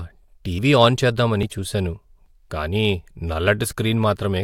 TV on చేద్దామని చూసాను, కానీ నల్లటి స్క్రీన్ మాత్రమే